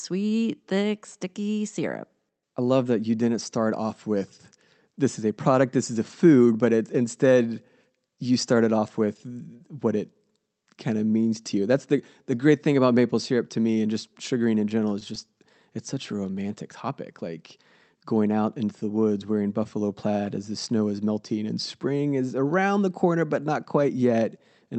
sweet, thick, sticky syrup. I love that you didn't start off with this is a product, this is a food, but it, instead you started off with what it kind of means to you. That's the the great thing about maple syrup to me and just sugaring in general is just it's such a romantic topic. Like going out into the woods wearing buffalo plaid as the snow is melting and spring is around the corner but not quite yet and